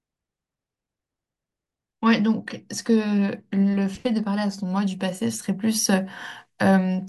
Ouais, donc, est-ce que le fait de parler à son moi du passé serait plus, euh, euh,